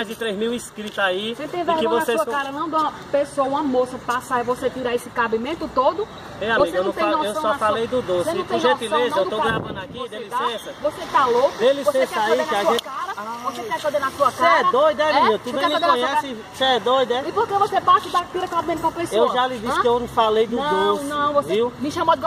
de 3 mil inscritos aí. Você tem vergonha que vocês... na sua cara, não dá uma pessoa, uma moça passar e você tirar esse cabimento todo? É, amiga, eu, não tem noção, eu só falei do doce. Por gentileza, eu estou gravando aqui, dá, dê licença. Você tá louco? Dê licença aí, que a gente... Ah. você quer dentro na sua cara? Você é doido, é, é? menino? Tu nem me conhece, você é doido, é? E por que você bate da pira comendo com a pessoa? Eu já lhe disse Hã? que eu não falei do não, doce. Não, não, você viu? me chamou de